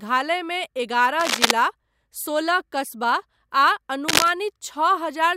मेघालयमे एगारह जिला, सोलह कस्बा आ अनुमानित छओ हजार